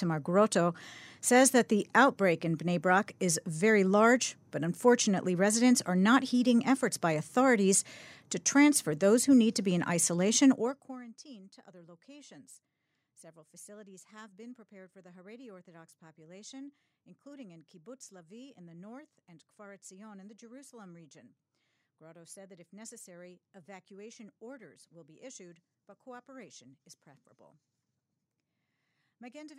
Itamar Grotto, says that the outbreak in Bnei Brak is very large, but unfortunately, residents are not heeding efforts by authorities to transfer those who need to be in isolation or quarantine to other locations. Several facilities have been prepared for the Haredi Orthodox population, including in Kibbutz Lavi in the north and Kfar Etzion in the Jerusalem region. Grotto said that if necessary, evacuation orders will be issued, but cooperation is preferable. Magen David